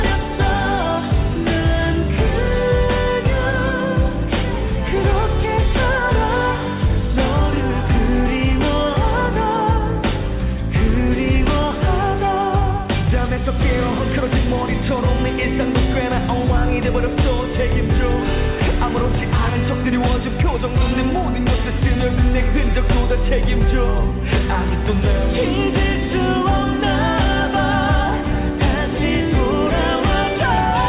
일상도 꽤나 엉망이 돼버렸어 책임좀 아무렇지 않은 척들이 워진 표정도 내 모든 것에 스며든 내 흔적도 다책임좀 아직도 난 잊을 수 없어